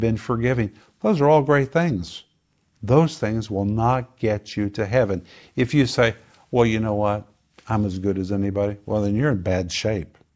been forgiving. Those are all great things. Those things will not get you to heaven. If you say, well, you know what? I'm as good as anybody. Well, then you're in bad shape.